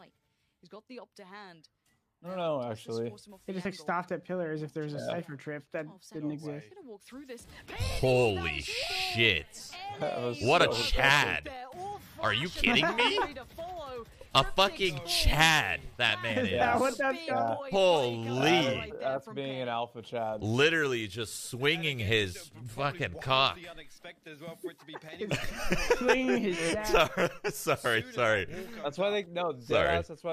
He's got the up hand. I don't know, actually. He just like stopped at pillars if there's a yeah. Cypher trip that oh, didn't no exist. Holy shit! What so a Chad! Are you kidding me? a fucking Chad. That man is. what Holy. That's being an alpha Chad. Literally just swinging his fucking cock. swinging his Sorry, sorry, sorry. That's why they no. Sorry. Ass, that's why